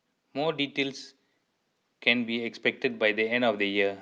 more details can be expected by the end of the year